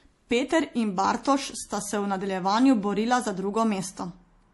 Peter in Bartoš sta se v nadaljevanju borila za drugo mesto.